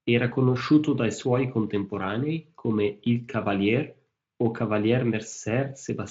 Era conosciuto dai suoi contemporanei come "il Cavalier" o "Cavalier messer